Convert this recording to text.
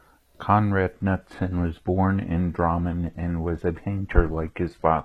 Konrad Knudsen was born in Drammen, and was a painter like his father.